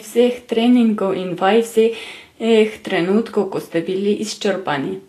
vseh treningov in vaj, vseh trenutkov, ko ste bili izčrpani!